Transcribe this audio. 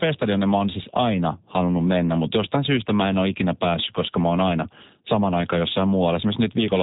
festari, jonne mä oon siis aina halunnut mennä, mutta jostain syystä mä en ole ikinä päässyt, koska mä oon aina saman aikaan jossain muualla. Esimerkiksi nyt viikonloppuna